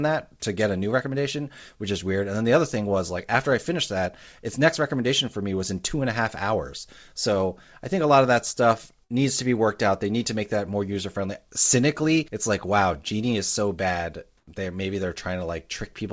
that to get a new recommendation, which is weird. And then the other thing was like after I finished that, its next recommendation for me was in two and a half hours. So I think a lot of that stuff needs to be worked out. They need to make that more user friendly. Cynically, it's like, wow, Genie is so bad. They maybe they're trying to like trick people